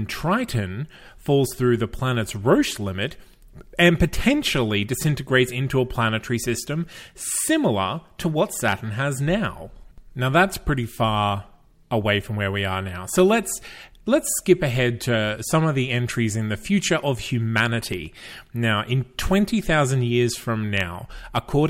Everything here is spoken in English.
Triton falls through the planet's Roche limit and potentially disintegrates into a planetary system similar to what Saturn has now. Now, that's pretty far away from where we are now. So let's Let's skip ahead to some of the entries in the future of humanity. Now, in 20,000 years from now, according